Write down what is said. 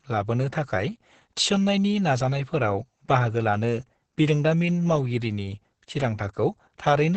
लाबोनो थाखाय थिसननायनि नाजानायफोराव बाहागो लानो बिरोंदामिन मावगिरिनि थिरांथाखौ थारैनो